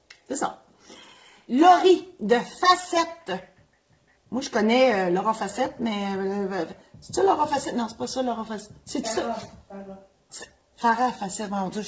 C'est ça. Laurie de Facette. Moi, je connais euh, Laura Facette, mais... Euh, euh, c'est ça Laura Facette? Non, c'est pas ça Laura Facette. C'est ça? Farah Facette, mon Dieu, je